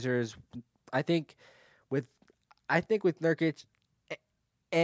Blazers. I think with, I think with Nurkic,